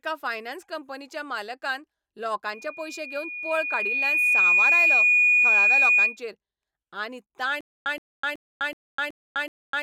एका फायनान्स कंपनीच्या मालकान लोकांचे पयशे घेवन पळ काडिल्ल्यान सांवार आयलो थळाव्या लोकांचेर आनी तांणीं